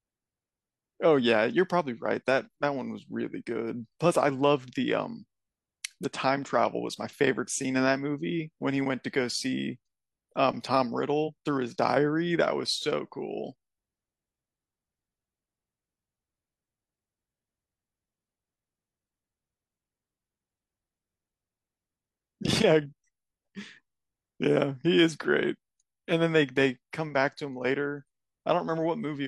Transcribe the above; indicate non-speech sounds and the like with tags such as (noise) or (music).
Oh yeah, you're probably right. That that one was really good. Plus I loved the um the time travel was my favorite scene in that movie when he went to go see um Tom Riddle through his diary. That was so cool. (laughs) Yeah, Yeah, he is great. And then they they come back to him later. I don't remember what movie